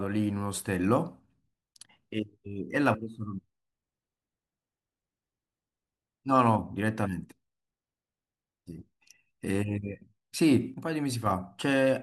lì in un ostello e, e lavoro solo... No, no, direttamente. Sì, Eh, sì, un paio di mesi fa, cioè